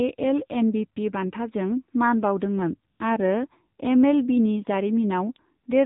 AL एमबिपि बान्थाजों मान बाउदोंमोन आरो एमएलबीनि जारिमिनाव